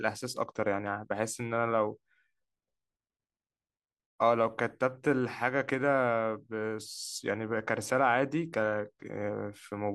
الاحساس اكتر يعني بحس ان انا لو اه لو كتبت الحاجة كده بس يعني بقى كرسالة عادي ك... آه، في